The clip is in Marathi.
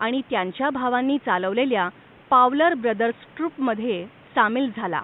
आणि त्यांच्या भावांनी चालवलेल्या 'पावलर ब्रदर्स ट्रूप'मध्ये सामील झाला.